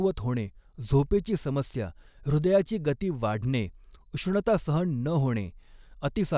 होणे, झोपेची समस्या, हृदयाची गती वाढणे, उष्णता सहन न होणे, अतिसार